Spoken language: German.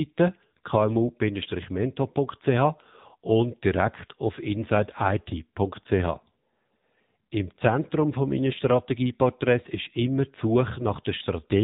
kmu mentoch und direkt auf insideit.ch. Im Zentrum von meines Strategieporträts ist immer die Suche nach der strategischen